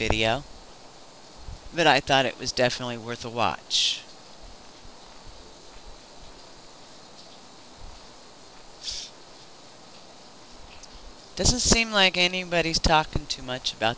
video, but I thought it was definitely worth a watch. Doesn't seem like anybody's talking too much about